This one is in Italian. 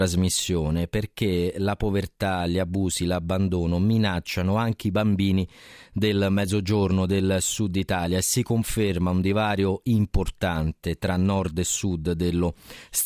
trasmissione perché la povertà, gli abusi, l'abbandono minacciano anche i bambini del mezzogiorno del sud Italia e si conferma un divario importante tra nord e sud dello